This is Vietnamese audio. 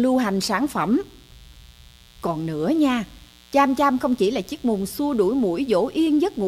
lưu hành sản phẩm. Còn nữa nha, Cham Cham không chỉ là chiếc mùng xua đuổi mũi dỗ yên giấc ngủ